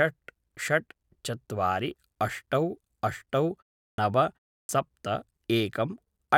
षट्‌​ षट्‌ ​ चत्वारि अष्टौ अष्टौ नव सप्त एकम्